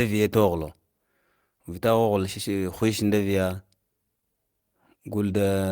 viya toho toho khishi ta viya gulda